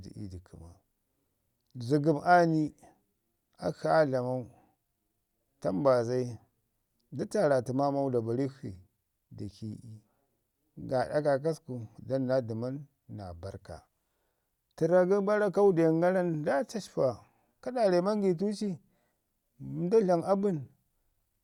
du ii də kəma. Zəgəm aa ni akshi aa dlaman tambazai da tarratu da barik shi da ci gaaɗa kaakasku danna dəman naa barrka. Tərra kə barakau dan gara nda cacpa ka ɗauce mangituci nda dlam abən,